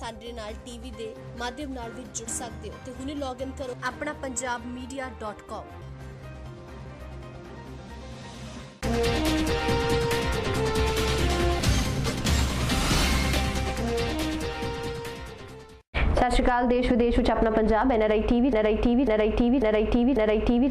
ਸਾਡੇ ਨਾਲ ਟੀਵੀ ਦੇ ਮਾਧਿਅਮ ਨਾਲ ਵੀ ਜੁੜ ਸਕਦੇ ਹੋ ਤੇ ਹੁਣੇ ਲੌਗਇਨ ਕਰੋ apnapunjabmedia.com ਸਤਿ ਸ਼੍ਰੀ ਅਕਾਲ ਦੇਸ਼ ਵਿਦੇਸ਼ ਵਿੱਚ ਆਪਣਾ ਪੰਜਾਬ ਐਨਆਰਆਈ ਟੀਵੀ ਕਰਦੀ